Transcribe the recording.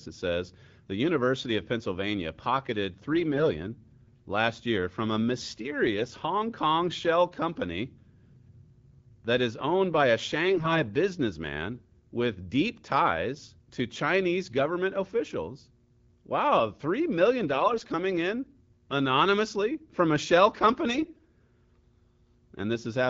It says the University of Pennsylvania pocketed three million last year from a mysterious Hong Kong shell company that is owned by a Shanghai businessman with deep ties to Chinese government officials. Wow, $3 million coming in anonymously from a shell company? And this is